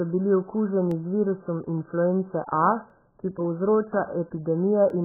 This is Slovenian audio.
bili okuženi z virusom influence A, ki povzroča epidemije